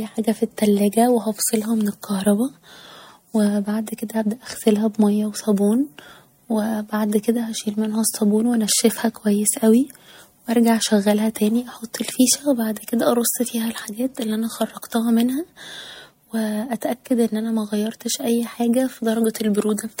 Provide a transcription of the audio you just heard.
حاجة في التلاجة و هفصلها من الكهربا و بعد كده هبدأ اغسلها بمياه و صابون و بعد كده هشيل منها الصابون وأنشفها كويس اوي و ارجع اشغلها تاني احط الفيشة و بعد كده أرص فيها الحاجات اللي أنا خرجتها منها و اتأكد ان أنا مغيرتش اي حاجة في درجة البرودة